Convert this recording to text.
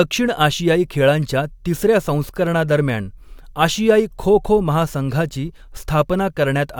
दक्षिण आशियाई खेळांच्या तिसर्या संस्करणादरम्यान आशियाई खो खो महासंघाची स्थापना करण्यात